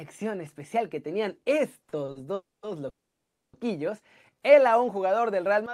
conexión especial que tenían estos dos loquillos, el aún jugador del Real Madrid respondió con un breve